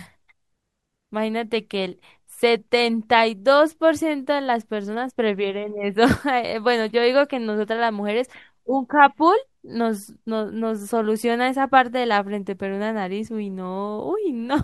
Imagínate que el 72% de las personas prefieren eso. Bueno, yo digo que nosotras las mujeres, un capul nos, nos, nos soluciona esa parte de la frente, pero una nariz, uy, no, uy, no.